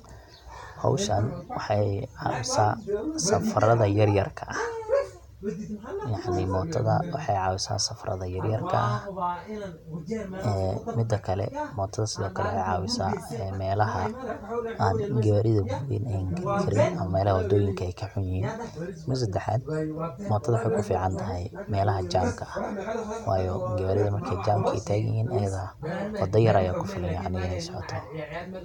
howshan waxay caawisa safarada yaryarka ah, yacni motada waxay caawisa safarada yaryarka ah ee midakale motada sidokale waxay caawiasa melaha an gaawarida waweyn an geli karin ama melaha wadooyinka ay kaxun yihin, mida sedexaad motada waxay kuficantahay melaha jamka ah wayo gaawarida markay jamka ay tagan yihin ayada wada yar aya kufilan yacni inay socoto